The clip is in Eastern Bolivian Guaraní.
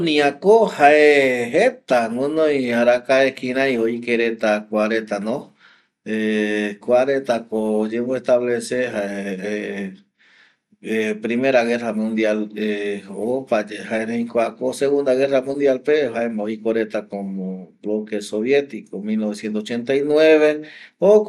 ko jae jeta gunoi arakae oike reta kua reta ko oyemoestablece primera guerra mundial uajaye jaema segunda guerra mundial pe jaema oiko mopeti pais del bloque sovietico jaema